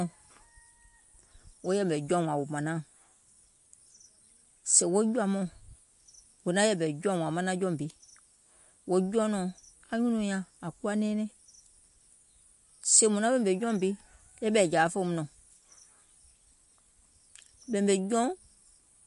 wo yɛ̀mɛ̀ jɔùŋ wȧȧŋ mȧnȧuŋ, sèè wo jɔ̀ȧ mɔɔ̀ŋ wò naŋ yɛ̀mɛ̀ wo jɔùŋ wȧȧŋ wò manaŋ jɔùŋ bi, wo jɔunɔ̀ɔŋ anyunùuŋ nyȧŋ ȧŋ kuwa nɛɛnɛŋ, sèè mùŋ naŋ ɓèmè jɔùŋ bi e ɓɛ̀ɛ̀jȧa fòoum nɔ̀ŋ, ɓèmè jɔùŋ